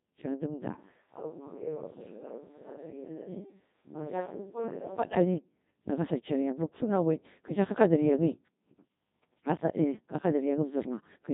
jan du daa agu maga yaba zirga rubutur latur yaginda amu maja hu kunajah fah ɗari ga cilyi abur kina waiy kija kalkadur goyi kakkadur yagu zirna